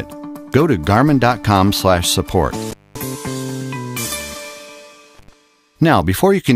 go to garmin.com/support. Now, before you can